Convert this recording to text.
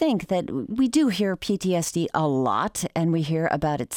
think that we do hear PTSD a lot and we hear about its